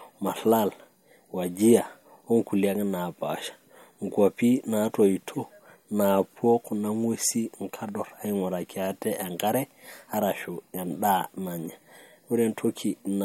Marlal, Wajir, onkulie ake napaasha. Inkwapi natoito, naapuo kuna ng'uesi inkador aing'uraki ate enkare, arashu endaa nanya. Ore entoki